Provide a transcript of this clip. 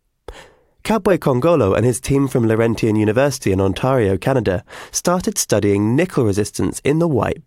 Kabwe Kongolo and his team from Laurentian University in Ontario, Canada, started studying nickel resistance in the white